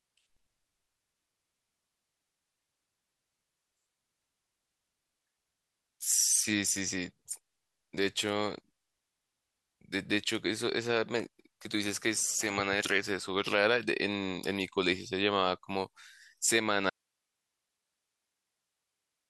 Sí, sí, sí. De hecho, De, de hecho, que eso, esa men- que tú dices que es semana de receso es rara, de- en, en mi colegio se llamaba como semana tan,